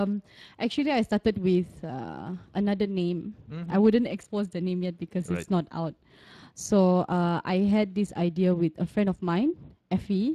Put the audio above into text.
Um, actually, I started with uh, another name. Mm-hmm. I wouldn't expose the name yet because right. it's not out. So uh, I had this idea with a friend of mine, Effie.